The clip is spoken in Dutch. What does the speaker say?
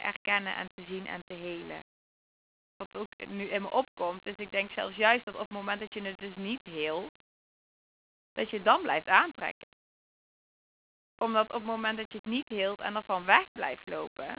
erkennen en te zien en te helen. Wat ook nu in me opkomt. Dus ik denk zelfs juist dat op het moment dat je het dus niet heelt, dat je het dan blijft aantrekken. Omdat op het moment dat je het niet heelt en ervan weg blijft lopen